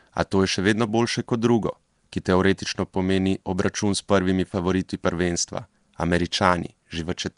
A to je še vedno boljše kot drugo, ki teoretično pomeni obračun s prvimi favoriti prvenstva, Američani, že v